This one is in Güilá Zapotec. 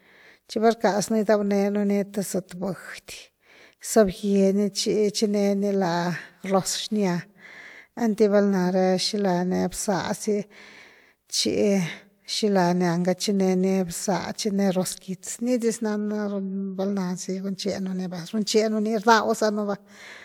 chi val rckaz nú gidaw nénuni th zëtbudy zob gye ni tchi chineni la roz xnya, einty val nare xila ni bzá sy tchi xila ni anga chineni bza, chi né roz quitz nii diz nana valna gunche nú ni, runche nú ni rdaw za nú va, ¡ah!